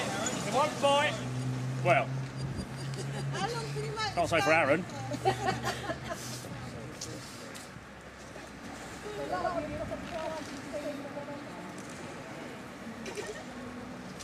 on, boy. Well, can't say for Aaron. a lot of you have for